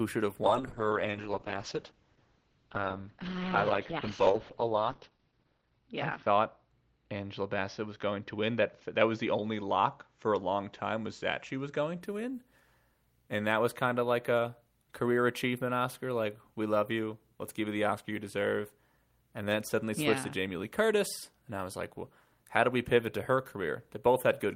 should have won, her or Angela Bassett. Um, uh, I ah, like yes. them both a lot. Yeah. I thought Angela Bassett was going to win. That that was the only lock for a long time was that she was going to win, and that was kind of like a career achievement Oscar. Like we love you, let's give you the Oscar you deserve. And then suddenly switched yeah. to Jamie Lee Curtis, and I was like, well, how do we pivot to her career? They both had good